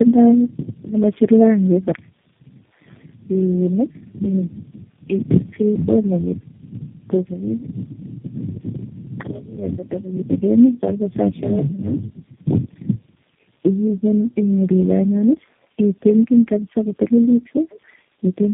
nemaicheru rangiik, kora iuni iteschi omo tutkini, arok igany kotepi kitikini karipu saisyek aeng yoo. Ipun inguruke anyuni itinytiny kapsa kotililitu, itinytiny